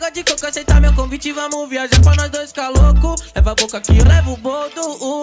água de coco, aceita meu convite, vamos viajar pra nós dois ficar louco. Leva a boca que eu levo o boldo. Uh.